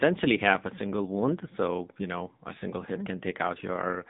essentially have a single wound, so you know a single hit mm-hmm. can take out your